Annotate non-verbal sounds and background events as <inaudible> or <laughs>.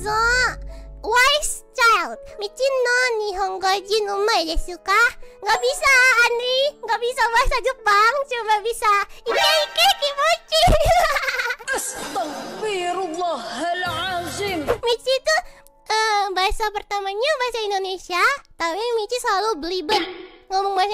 Wise child, Michi no Jin, umai desu ka? Gak bisa, Andri, gak bisa bahasa Jepang, cuma bisa ike ike kimochi. <laughs> Astagfirullahalazim. Michi tuh uh, bahasa pertamanya bahasa Indonesia, tapi Michi selalu belibet ngomong bahasa